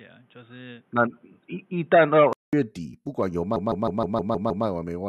了，就是那一一旦到二月底，不管有卖完没卖